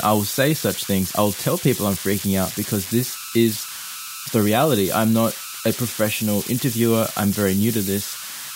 I will say such things. I'll tell people I'm freaking out because this is the reality. I'm not a professional interviewer. I'm very new to this